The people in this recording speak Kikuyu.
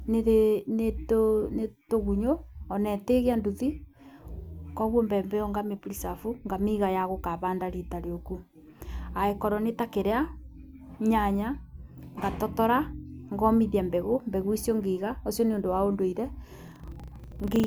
nĩ tũgunyũ o ĩtigĩa nduthi koguo mbembe ĩyo ngamĩ preserve nga. mĩiga yagũkabanda rita rĩ ũku. Angĩkorwo nĩ ta kĩrĩa nyanya ngatotora ngomithia mbegũ mbegũ icio ngaiga, ũcio nĩ ũndũ wa ũndũire ngĩiga